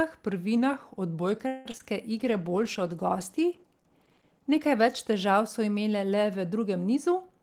prvinah odbojkarske igre boljše od gostij, nekaj več težav so imele le v drugem nizu,